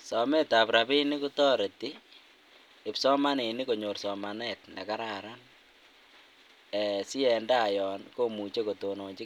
Somet tab rabinik kotoreti kipsomaninik konyor somanet nekararan si en tai yon komuche kotononchi